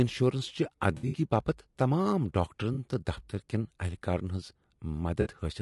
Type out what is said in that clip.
insurance چہ ادٲیگی باپتھ تمام ڈاکٹرن تہٕ دفتر کیٚن اہلکارن ہنٛز مدد حٲصل